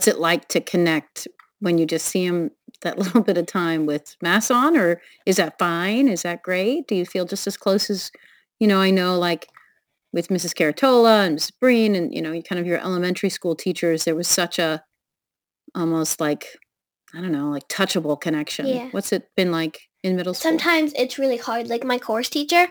it like to connect when you just see them that little bit of time with masks on, or is that fine? Is that great? Do you feel just as close as you know? I know, like with Mrs. Caratola and Mrs. Breen, and you know, kind of your elementary school teachers, there was such a almost like I don't know, like touchable connection. Yeah. What's it been like in middle school? Sometimes it's really hard. Like my course teacher,